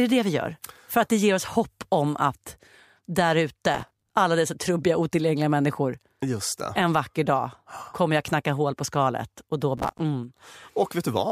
det det vi gör? För att det ger oss hopp om att där ute, alla dessa trubbiga otillgängliga människor, en vacker dag kommer jag knacka hål på skalet och då bara mm. Och vet du vad?